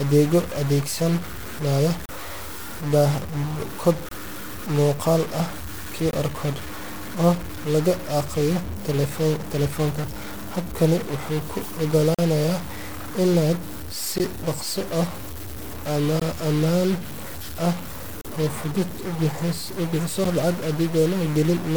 adigoo adeegsanaya koodh muuqaal ah QR code oo laga akhriyo taleefanka. Habkani wuxuu kuu oggolaanayaa inaad si dhakhso ah, ammaan ah, oo fudud u bixiso lacag adigoon gelin